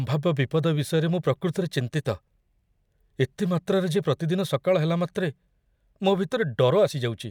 ସମ୍ଭାବ୍ୟ ବିପଦ ବିଷୟରେ ମୁଁ ପ୍ରକୃତରେ ଚିନ୍ତିତ, ଏତେ ମାତ୍ରାରେ ଯେ ପ୍ରତିଦିନ ସକାଳ ହେଲା ମାତ୍ରେ ମୋ ଭିତରେ ଡର ଆସିଯାଉଛି।